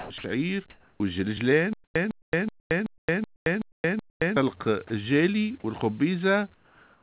والشعير والجلجلان السلق آه، الجالي والخبيزة